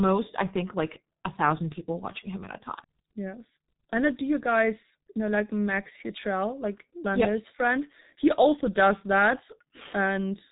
most, I think, like a thousand people watching him at a time. Yes. I know. Do you guys know like Max Fewtrell, like Lando's yep. friend? He also does that, and